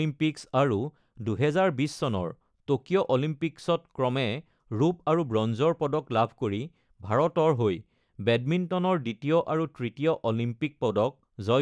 Olympics আৰু ২০২০ চনৰ Tokyo অলিম্পিকছত ক্ৰমে ৰূপ আৰু ব্ৰঞ্জৰ পদক লাভ কৰি ভাৰতৰ হৈ বেডমিণ্টনৰ দ্বিতীয় আৰু তৃতীয় অলিম্পিক পদক জয়